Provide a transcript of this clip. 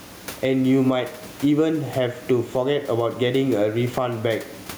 and you might even have to forget about getting a refund back